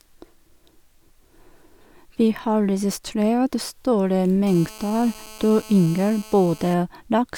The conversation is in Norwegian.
- Vi har registrert store mengder død yngel, både laks